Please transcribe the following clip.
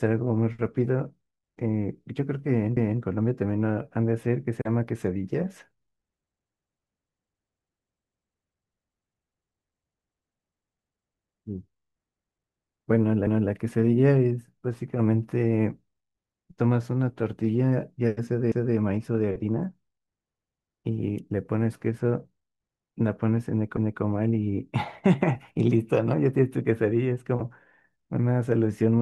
hacer algo muy rápido. eh, yo creo que en Colombia también ha- han de hacer que se llama quesadillas. Mm. Bueno, la quesadilla es básicamente tomas una tortilla, ya sea de maíz o de harina, y le pones queso, la pones en el comal y, y listo, ¿no? Ya tienes tu quesadilla, es como una solución muy